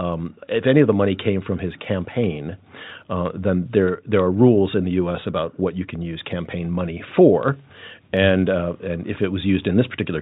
um, if any of the money came from his campaign, uh, then there there are rules in the U.S. about what you can use campaign money for. And, uh, and if it was used in this particular